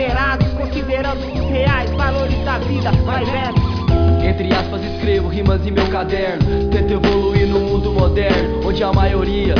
considerados, considerando os reais valores da vida. Vai vendo. Entre aspas escrevo rimas em meu caderno Tento evoluir no mundo moderno Onde a maioria